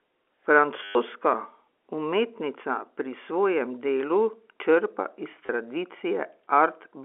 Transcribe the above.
Francoska umetnica pri svojem delu črpa iz tradicije art